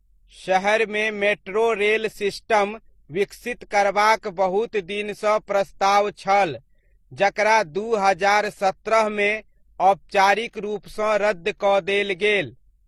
शहरमे metro rail system विकसित करबाक बहुत दिनसँ प्रस्ताव छल, जकरा दू हजार सत्रहमे औपचारिक रूपसँ रद्द कऽ देल गेल।